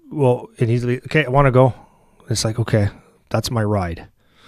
well, and he's like, okay, I want to go. It's like okay, that's my ride.